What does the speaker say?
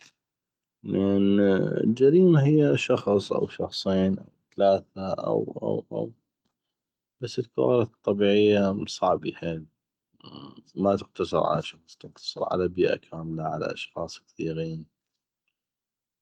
لان الجريمة هيه شخص أو شخصين أو ثلاثة أو أو أو بس الكوارث الطبيعية صعبي حيل ما تقتصر على شخص تقتصر على بيئة كاملة على اشخاص كثيغين